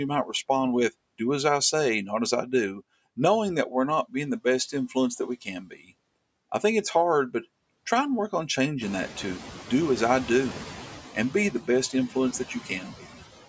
might respond with, Do as I say, not as I do, knowing that we're not being the best influence that we can be. I think it's hard, but try and work on changing that to do as I do and be the best influence that you can be.